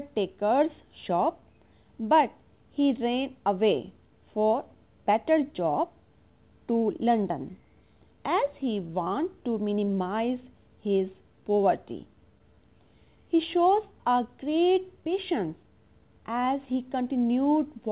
undertaker's shop, but he ran away for better job to London as he want to minimize his poverty. He shows a great patience as he continued